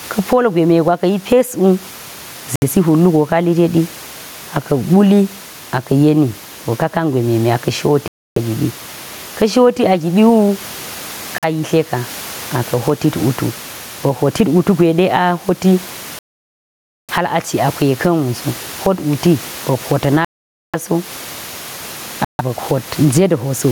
ka̱ pol gwe me gwa ka̱wi pes zesi hwul wugo ka lite ɗi, a ka̱ ɓuli, a ka̱ yeni, to ka kan gwe memi aka̱ shoti a giɓi ka̱ shiti a giɓi wu, ka yitle ka a ka̱ hwot tit wutu, ba̱k hwotit wutu gwe ɗe a hwoti, hal aci a kweka̱n wu so, hwot wuti, ba̱k hwot nal so, a ba̱k hwot njet hwo so,